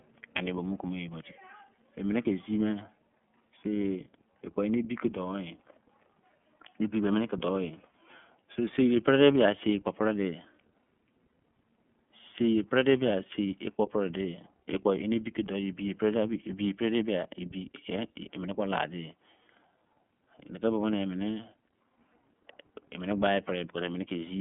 enaiyo nuke me mene ke zime ekpo emi ebi ke do so san ye pene di sin ekpo ke la de